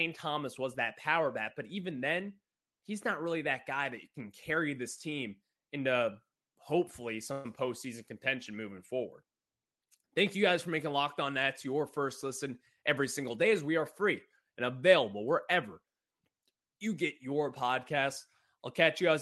Lane Thomas was that power bat, but even then, he's not really that guy that can carry this team into hopefully some postseason contention moving forward. Thank you guys for making Locked On Nats your first listen every single day as we are free and available wherever you get your podcasts. I'll catch you guys